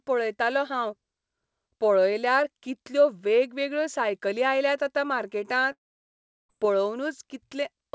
पळयतालों हांव. पळयल्यार कितल्यो वेगवेगळ्यो सायकली आयल्यात आतां मार्केटांत. पळोवनुच कितलें